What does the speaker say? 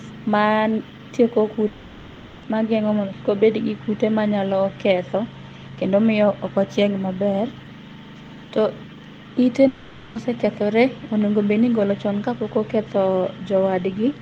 matieko kute katamageng'o mondo kik obedgi kute manyalo ketho kendo miyo okochieg maber to ite mosekethore onegobedo nigolo chon kapokoketho jowadgi